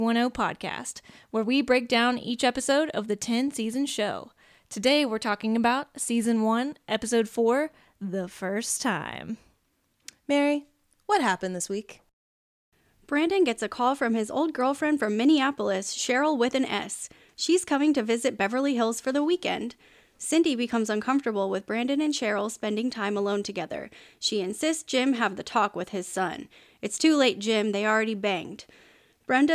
podcast, where we break down each episode of the 10 season show. Today we're talking about season one, episode four, The First Time. Mary, what happened this week? Brandon gets a call from his old girlfriend from Minneapolis, Cheryl with an S. She's coming to visit Beverly Hills for the weekend. Cindy becomes uncomfortable with Brandon and Cheryl spending time alone together. She insists Jim have the talk with his son. It's too late, Jim, they already banged. Brenda